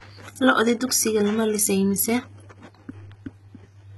Lo'dii dugsiga lama lisay mise